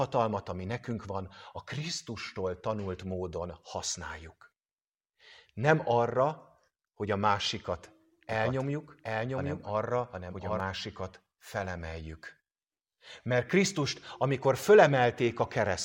hatalmat, ami nekünk van, a Krisztustól tanult módon használjuk. Nem arra, hogy a másikat elnyomjuk, hanem arra, hogy a másikat felemeljük. Mert Krisztust, amikor fölemelték a